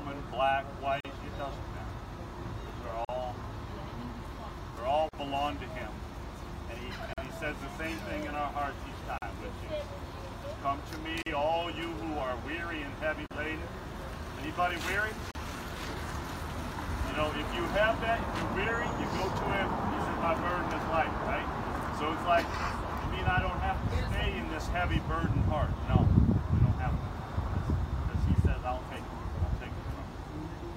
woman, black, white, it doesn't matter. We're all, we're all belong to him. And he, and he says the same thing in our hearts each time, which is, Come to me, all you who are weary and heavy laden. Anybody weary? You know, if you have that, if you're weary, you go to him. He said, my burden is light, right? So it's like, you mean I don't have to stay in this heavy burden part? No, we don't have to. Because he says, I'll take it. I'll take it from you.